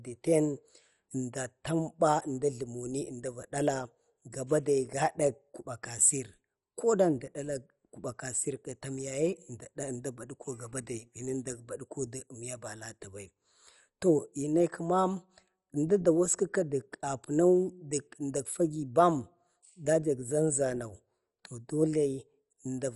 daten əmda va jlumu, va dala gadak kuba kasir. koda əmda a dalak kasir gatam yayi əmda pudku dai əmnya bana ti bai. to inai kəma əmda da waskuku dək apunau dək əmdak fagi bam, dajak zanzanau, to dolai əmda